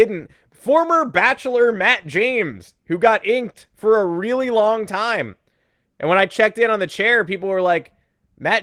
didn't. Former bachelor Matt James, who got inked for a really long time. And when I checked in on the chair, people were like, "Matt